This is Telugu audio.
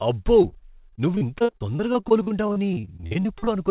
అబ్బో! నువ్వు ఇంత తొందరగా కోలుకుంటావని నేనెప్పుడూ